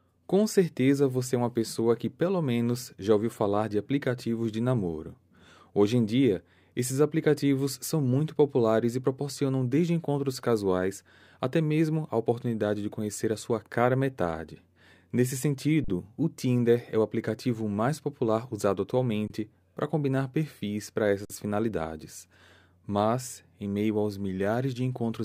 Com certeza você é uma pessoa que pelo menos já ouviu falar de aplicativos de namoro. Hoje em dia, esses aplicativos são muito populares e proporcionam desde encontros casuais até mesmo a oportunidade de conhecer a sua cara metade. Nesse sentido, o Tinder é o aplicativo mais popular usado atualmente para combinar perfis para essas finalidades. Mas, em meio aos milhares de encontros